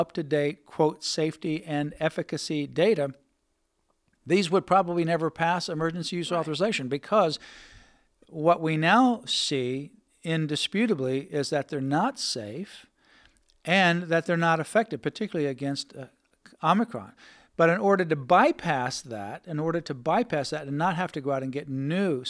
up to date, quote, safety and efficacy data, these would probably never pass emergency use right. authorization because what we now see indisputably is that they're not safe and that they're not effective, particularly against uh, Omicron. But in order to bypass that, in order to bypass that and not have to go out and get new